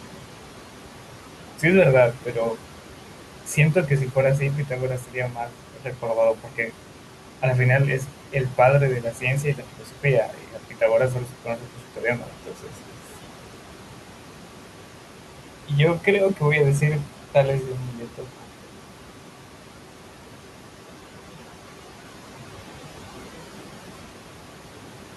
Sí es verdad, pero siento que si fuera así, Pitágoras sería más recordado, porque al final es el padre de la ciencia y la filosofía, y a Pitágoras solo se conoce por su teorema. Entonces, yo creo que voy a decir Tales de Mileto.